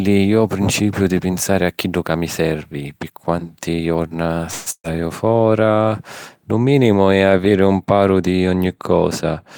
jo principiu di pinsari a chiddu ca mi servi, pi quanti jorna staiu fora. Lu mìnimu è aviri un paru di ogni cosa,